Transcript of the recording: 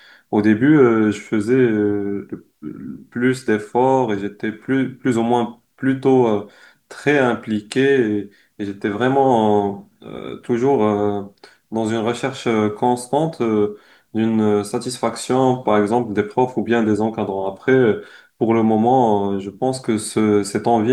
au début, euh, je faisais euh, le- plus d'efforts et j'étais plus, plus ou moins plutôt euh, très impliqué et, et j'étais vraiment euh, toujours euh, dans une recherche euh, constante euh, d'une euh, satisfaction, par exemple, des profs ou bien des encadrants. Après, euh, pour le moment, euh, je pense que ce, cette envie